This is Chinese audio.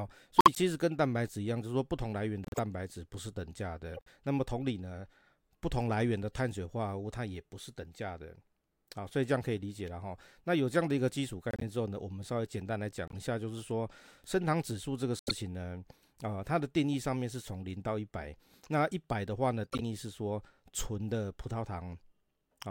所以其实跟蛋白质一样，就是说不同来源的蛋白质不是等价的。那么同理呢，不同来源的碳水化合物它也不是等价的。啊，所以这样可以理解了哈。那有这样的一个基础概念之后呢，我们稍微简单来讲一下，就是说升糖指数这个事情呢，啊，它的定义上面是从零到一百。那一百的话呢，定义是说纯的葡萄糖，